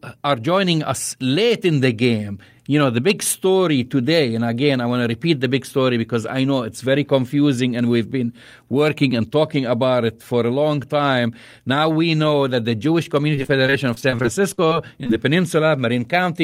are joining us late in the game, you know, the big story today, and again, I want to repeat the big story because I know it's very confusing and we've been working and talking about it for a long time. Now we know that the Jewish Community Federation of San Francisco in the peninsula, Marin County,